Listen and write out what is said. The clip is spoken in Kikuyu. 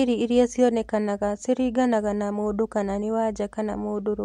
iria cionekanga ciringanaga na mũndũ kana nĩ wanja kama mũndũrũme